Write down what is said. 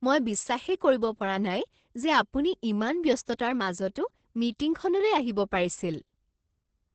মই বিশ্বাসেই কৰিব পৰা নাই যে আপুনি ইমান ব্যস্ততাৰ মাজতো মিটিংখনলৈ আহিব পাৰিছিল !